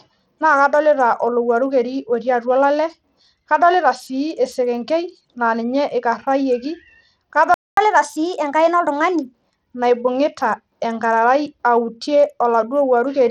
naa kadolta olowuaru keri otii olale , kadolita sii esekenkei aa ninye ikarayioki , kadolta sii enkaina oltungani naibungita enkararai autie oladuo owuearu keri,